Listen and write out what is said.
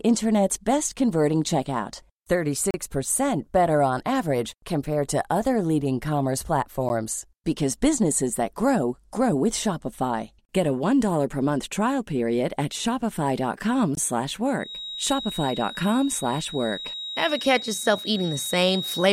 internet's best converting checkout. 36% better on average compared to other leading commerce platforms because businesses that grow grow with Shopify. Get a $1 per month trial period at shopify.com/work. shopify.com/work. Ever catch yourself eating the same flavorless